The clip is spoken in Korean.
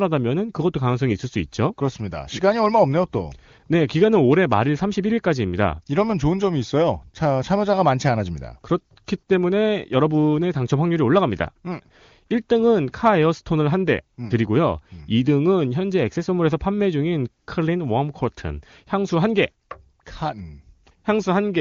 강렬하다면은 그것도 가능성이 있을 수 있죠. 그렇습니다. 시간이 얼마 없네요, 또. 네, 기간은 올해 말일 31일까지입니다. 이러면 좋은 점이 있어요. 차, 참여자가 많지 않아집니다. 그렇기 때문에 여러분의 당첨 확률이 올라갑니다. 음. 1등은 카 에어스톤을 한대 음. 드리고요. 음. 2등은 현재 액세서몰에서 판매 중인 클린 웜 코튼 향수 한 개. 칸. 향수 한 개